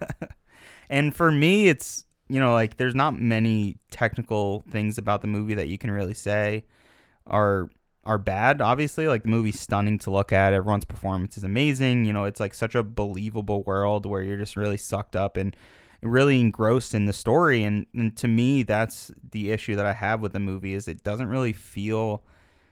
and for me, it's, you know, like there's not many technical things about the movie that you can really say are are bad, obviously. Like the movie's stunning to look at. Everyone's performance is amazing. You know, it's like such a believable world where you're just really sucked up and really engrossed in the story. And, and to me, that's the issue that I have with the movie is it doesn't really feel